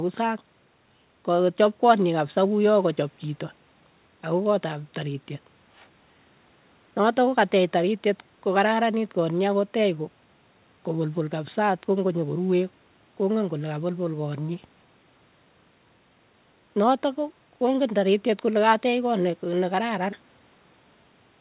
saang, kokichaap koot nyi kapsa ko uyo kachap chito, ako koot ap tarityet, notok ko kateech tarityet ko kararanit kootnyii akoteech ko kopulpul kapsa atko ng'onyokoruee kong'en kole kapulpul konyii, natok ko ng'en tarityet kole kateech koot ne- ne kararan,